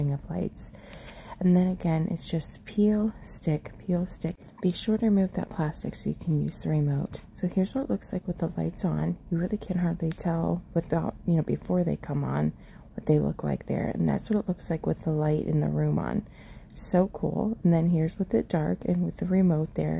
of lights. And then again, it's just peel, stick, peel, stick. Be sure to remove that plastic so you can use the remote. So here's what it looks like with the lights on. You really can hardly tell without, you know, before they come on what they look like there. And that's what it looks like with the light in the room on. So cool. And then here's with it dark and with the remote there,